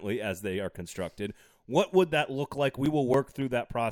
as they are constructed, what would that look like? We will work through that process